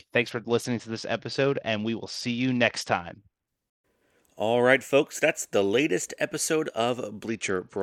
Thanks for listening to this episode, and we will see you next time. All right, folks, that's the latest episode of Bleacher